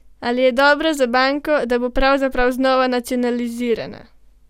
Ali je dobro za banko, da bo pravzaprav znova nacionalizirana?